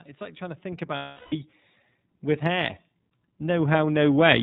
It's like trying to think about me with hair no how, no way.